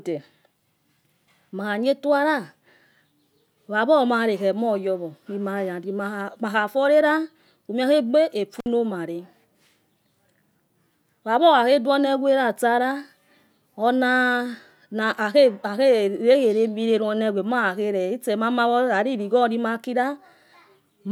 maladetoala baba omale omoyowo mahafurlela mame efunomare, baba okhakho dua gnoeguu la tsa la ona khebame lewene egwlali. ibokhomakila